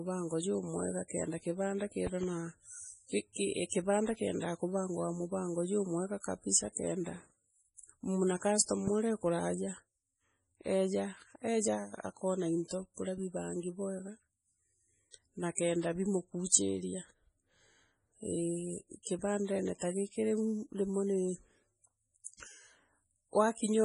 ubango fumwega kenda kibanda kibanda kienda kubangwa a mubango jumwega kabisa kenda na customer urea ee kuraanja. aeja eja akona urea mto bibangi bwega. na kenda leimokuchiria. ee. kibandonete giki. riu kimwe nii